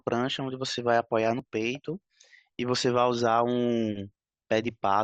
prancha onde você vai apoiar no peito e você vai usar um pé de pato,